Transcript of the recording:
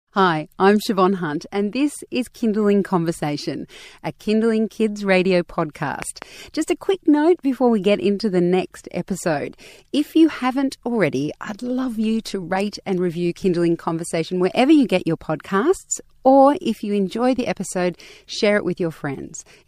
Hi, I'm Shevonne Hunt, and this is Kinderling Conversation, a Kinderling Kids radio podcast. Just a quick note before we get into the next episode. If you haven't already, I'd love you to rate and review Kinderling Conversation wherever you get your podcasts, or if you enjoy the episode, share it with your friends.